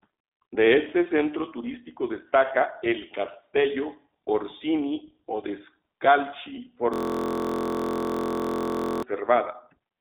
De este centro turístico destaca el Castello Orsini-Odescalchi, fortaleza conservada.